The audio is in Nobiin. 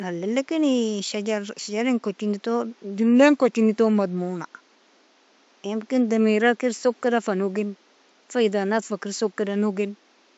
malilikini shajarin kotjinton jollen kotjinton madmona yamkin dameerakir sokida fanoogin faydanat fakir sokida noogin